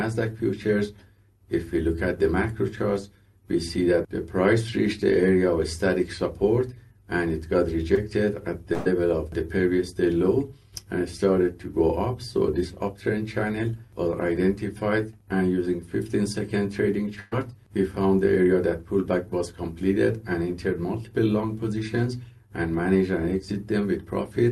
Nasdaq futures. If we look at the macro charts, we see that the price reached the area of static support and it got rejected at the level of the previous day low and started to go up so this uptrend channel was identified and using 15 second trading chart we found the area that pullback was completed and entered multiple long positions and managed and exit them with profit